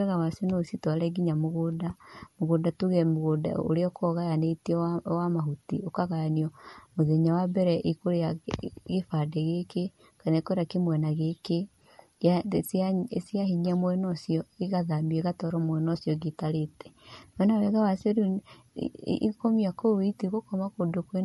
wega wacio no ũcitware nginya mũgũnda. Mũgũnda, tuge mũgũnda ũrĩa ũkoragwo ũgayanitio wa mahuti. Ũkagayanio, muthenya wa mbere ikũrĩa gibandĩ gĩkĩ, kana ĩkurĩa kimwena gĩkĩ. Ciahinyia mwena ũcio igathamio igatwarwo mwena ũcio ũngĩ itarĩte. Na nĩ ũĩ wega wacio rĩũ ikumĩa o kũu itigũkoma kũndũ kwina